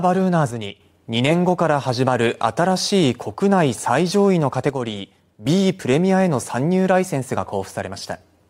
バルーナーズに2年後から始まる新しい国内最上位のカテゴリー B プレミアへの参入ライセンスが交付されました